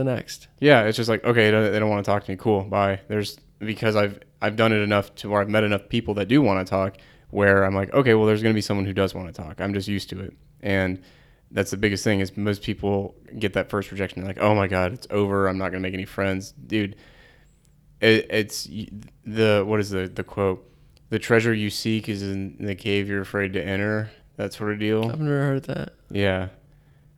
the next. Yeah, it's just like okay, they don't want to talk to me. Cool, bye. There's because I've I've done it enough to where I've met enough people that do want to talk where I'm like, okay, well, there's going to be someone who does want to talk. I'm just used to it. And that's the biggest thing is most people get that first rejection. They're like, oh my God, it's over. I'm not going to make any friends. Dude, it, it's the, what is the, the quote? The treasure you seek is in the cave you're afraid to enter. That sort of deal. I've never heard that. Yeah.